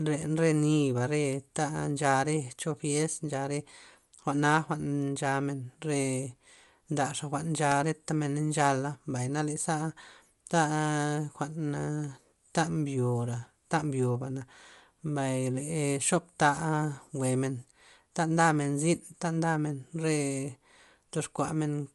len re niba re ta ncha re cho fiest nchare jwa'na jwa'n nchamen re ndaxa jwa'n ncha reta men nchala, mbay na leza ta jwa'n ta mbyoba ta mbyoba mbay le xobta jwe'men nta ndamen zyn ta ndamen re toxkuamen